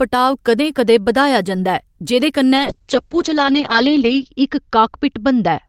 पटाव कदें कदें बधाया जंदा ऐ जेह्कन्नै चप्पू चलाने आह्‌लें लेई इक 'काकपिट' बनदा